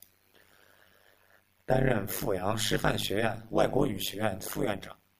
担任阜阳师范学院外国语学院副院长。